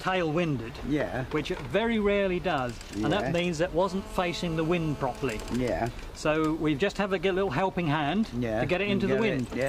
tail-winded. Yeah. Which it very rarely does. Yeah. And that means it wasn't facing the wind properly. Yeah. So we just have a little helping hand yeah. to get it into get the wind. It. Yeah.